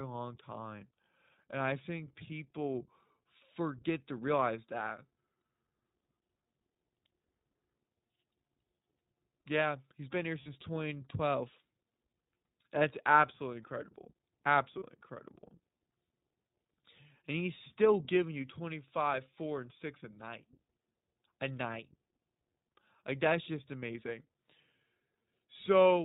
long time. And I think people forget to realize that. Yeah, he's been here since 2012. That's absolutely incredible. Absolutely incredible and he's still giving you 25, 4, and 6 a night. A night. Like, that's just amazing. So,